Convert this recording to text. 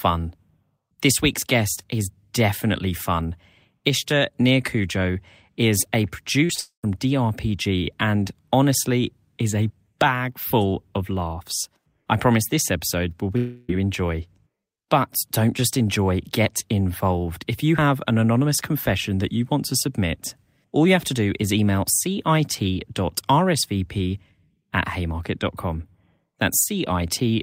fun. This week's guest is definitely fun. Ishta Nirkujo is a producer from DRPG and honestly is a bag full of laughs. I promise this episode will be you enjoy. But don't just enjoy, get involved. If you have an anonymous confession that you want to submit, all you have to do is email cit.rsvp at haymarket.com. That's